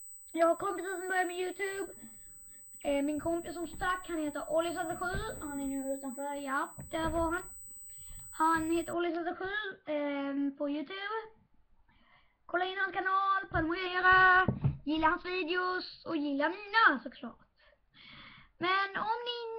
jag har kompisar som börjar med Youtube. min kompis som stack, han heter Olli77. Han är nu utanför. Ja, där var han. Han heter Olle77 eh, på Youtube. Kolla in hans kanal, prenumerera, gilla hans videos och gilla mina såklart. Men om ni